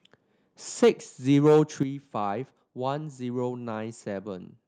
six zero three five one zero nine seven